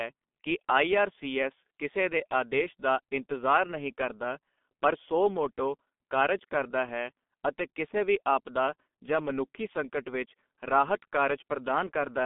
ਕਿ ਆਈਆਰਸੀਐੱਸ ਕਿਸੇ ਦੇ ਆਦੇਸ਼ ਦਾ ਇੰਤਜ਼ਾਰ ਨਹੀਂ ਕਰਦਾ, ਪਰ ਸੁਓ ਮੋਟੋ ਕਾਰਜ ਕਰਦਾ ਹੈ ਅਤੇ ਕਿਸੇ ਵੀ ਆਪਦਾ ਜਾਂ ਮਨੁੱਖੀ ਸੰਕਟ ਵਿੱਚ ਰਾਹਤ ਕਾਰਜ ਪ੍ਰਦਾਨ ਕਰਦਾ